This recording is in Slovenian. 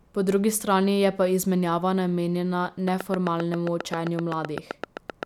Po drugi strani je pa izmenjava namenjena neformalnemu učenju mladih.